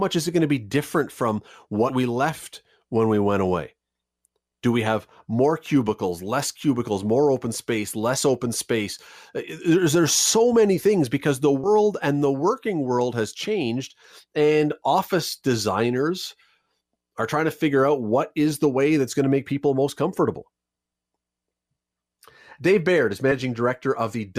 much is it going to be different from what we left when we went away? Do we have more cubicles, less cubicles, more open space, less open space? Uh, there's, there's so many things because the world and the working world has changed, and office designers are trying to figure out what is the way that's going to make people most comfortable. Dave Baird is managing director of the